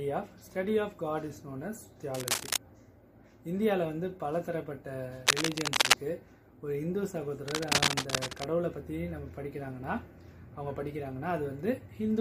of study of God is known as theology இந்தியாவில் வந்து பலதரப்பட்ட ரிலீஜியன்ஸ் இருக்குது ஒரு இந்து சகோதரர் அந்த கடவுளை பற்றி நம்ம படிக்கிறாங்கன்னா அவங்க படிக்கிறாங்கன்னா அது வந்து ஹிந்து